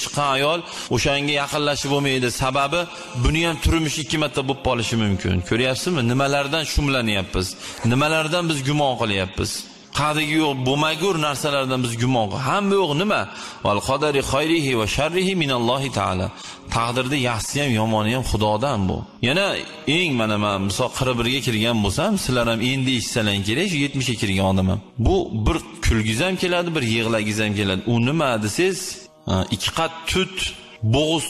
chiqqan ayol o'shanga yaqinlashib bo'lmaydi sababi buni ham turmush ikki marta bo'lib qolishi mumkin ko'ryapsizmi nimalardan shumlanyapmiz nimalardan biz gumon qilyapmiz qadigi yo'q bo'lmagur narsalardan biz gumon hamma yo'q nima val qadari xayrihi va sharrihi minallohi taala taqdirni yaxshisi ham yomoni ham xudodan bu yana eng mana man misol qirq birga kirgan bo'lsam sizlar ham endi eshitsalaring kerak shu yetmishga kirgan odam ham bu bir kulgiz ham keladi bir yig'lagiz ham keladi u nima desangiz ikki qat tut bo'g'iz